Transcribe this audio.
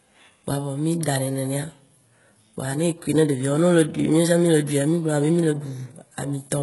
kpoa evɔ, mì ɖanɛ nenea. Kpoa ne ekui na ɖeviawo ne wo le ɖui, ne miawo ŋtɔ tsã mì le ɖuia, mì gblɔna be mì le ɖu amítɔ